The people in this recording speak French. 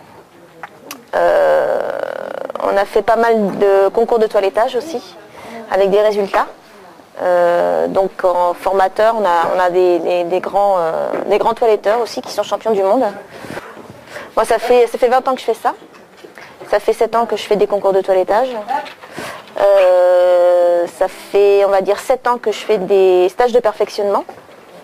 on a fait pas mal de concours de toilettage aussi, avec des résultats. Euh, donc en formateur, on a, des, euh, des, grands, toiletteurs aussi qui sont champions du monde. Moi, ça fait, ça fait 20 ans que je fais ça. Ça fait 7 ans que je fais des concours de toilettage. Euh, ça fait, on va dire, 7 ans que je fais des stages de perfectionnement.